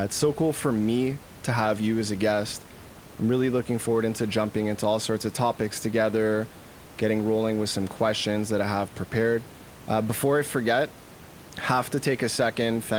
it's so cool for me to have you as a guest. I'm really looking forward into jumping into all sorts of topics together, getting rolling with some questions that I have prepared. Uh, before I forget, have to take a second thank